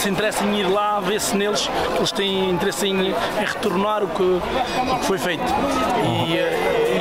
se interessa em ir lá, vê-se neles, eles têm interesse em, em retornar o que, o que, foi feito. E eh,